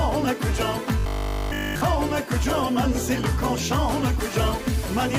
خانه کجا منی به خانه کجا منزل و کاشانه کجا منی